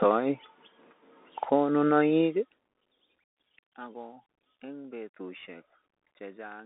konunoik ak ko eng betushek chechang